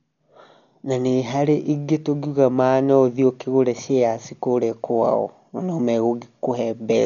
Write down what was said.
Na nĩ harĩ ingĩ tũngiuga na no ũthiĩ ũkĩgũre shares kũrĩa kwao na no megũkũhe mbeca